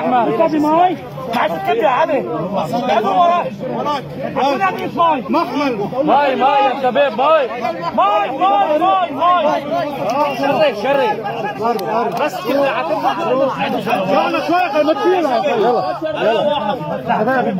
احمد فاضي معاي ماي ماي ماي يا شباب ماي ماي ماي ماي ماي شري شري بس كده يلا يلا يلا